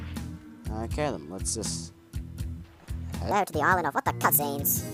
Okay, then, let's just... Head out to the island of what the cutscenes.